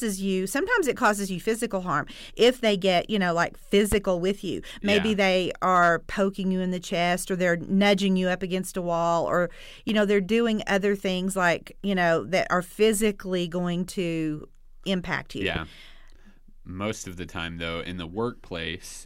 you sometimes it causes you physical harm if they get, you know, like physical with you. Maybe yeah. they are poking you in the chest or they're nudging you up against a wall or, you know, they're doing other things like, you know, that are physically going to impact you. Yeah. Most of the time, though, in the workplace,